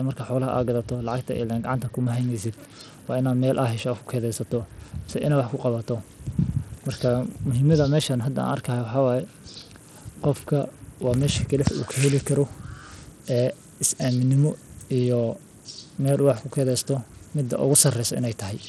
marka xoolo la agato lacagta ee leyn gacanta ku mahanyisid. Waa inaad meel ahaysha u ku keedaysato si inay ku qabato. Markaa muhiimada meesha hadda arkay waxa way qofka waa meesha keli u ka heli karo ee is caaminimo iyo meel waax ku keedaysto muddo ugu sarreeysan in ay tahay.